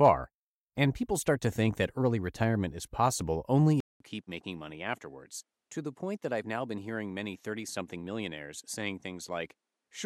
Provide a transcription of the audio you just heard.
far, and people start to think that early retirement is possible only if you keep making money afterwards, to the point that I've now been hearing many 30 something millionaires saying things like, Sure,